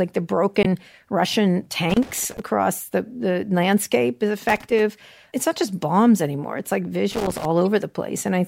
like the broken russian tanks across the, the landscape is effective it's not just bombs anymore it's like visuals all over the place and i